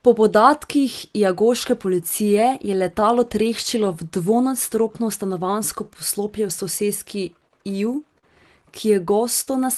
Po podatkih lagoške policije je letalo treščilo v dvonadstropno stanovanjsko poslopje v soseski Iju, ki je gosto